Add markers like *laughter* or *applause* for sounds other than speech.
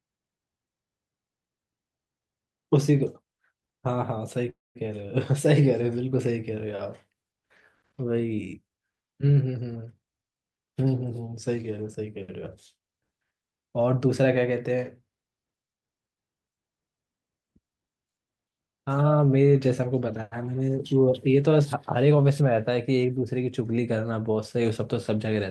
उसी हाँ हाँ सही कह रहे हो *laughs* सही कह रहे हो बिल्कुल सही कह रहे हो आप वही हम्म हम्म हम्म हम्म हम्म हम्म, सही कह रहे हो सही कह रहे हो और दूसरा क्या कहते हैं हाँ मेरे जैसे आपको बताया मैंने वो ये तो हर एक ऑफिस में रहता है कि एक दूसरे की चुगली करना बॉस से ये सब तो सब जगह